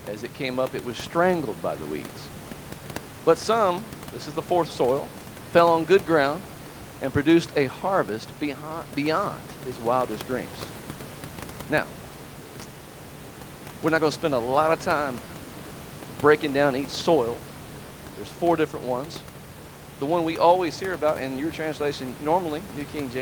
As it came up, it was strangled by the weeds. But some, this is the fourth soil, fell on good ground and produced a harvest beyond his wildest dreams. Now, we're not going to spend a lot of time breaking down each soil. There's four different ones. The one we always hear about in your translation, normally, New King